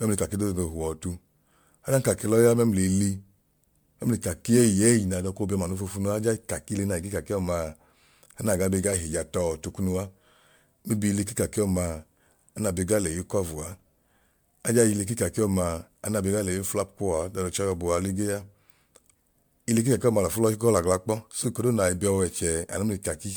mẹml'ikaki doodu noo huọ ọtu. Odan ka ke lọya mẹmliili mẹml'ikaki ẹyẹ ei nai dọko biyọọ mlanu foofunu a ajiya ikaki ili nai giikaki ọmaa an na gai bi gai h'ija tọọ ọtu kunu a, nmi ipiili k'ikaki ọmaa anu na bi gai le y'ukọvua, ajiyan ili k'ikaki ọmaa anu na bi gaa le y'uflap kuwọ a ọda noo chọọ ọbu a ligii a. Ili k'ikaki ọmaa alọfu lọ y'ukọla kpọ so eko doodu nai biyọọ w'ẹchẹẹ anu ml'ikaki,